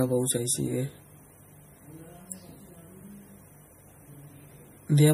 tab ausai sige, nia